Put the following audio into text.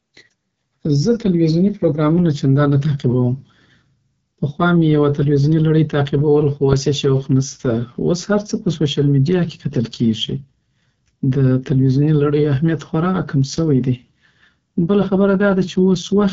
زه تلویزیونی پروګرامونه چندان نه تعقیبوم پخوا می یوه تلویزیونی لړی تعقیبول خو اوس یی شوق نشته اوس هر څه په سوشل میدیا کی کتل کیږی دتلویزونی لړیو اهمیت خوار کم سوی دی بله خبره دا ده چی اوس وخت